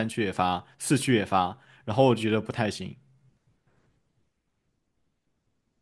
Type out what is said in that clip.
区也发，四区也发，然后我觉得不太行。